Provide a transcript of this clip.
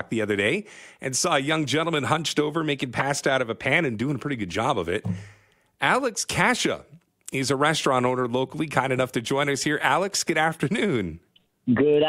the other day and saw a young gentleman hunched over making pasta out of a pan and doing a pretty good job of it. Alex Cascia is a restaurant owner locally, kind enough to join us here. Alex, good afternoon. Good